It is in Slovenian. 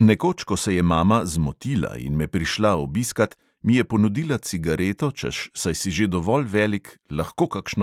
Nekoč, ko se je mama "zmotila" in me prišla obiskat, mi je ponudila cigareto, češ saj si že dovolj velik, lahko kakšno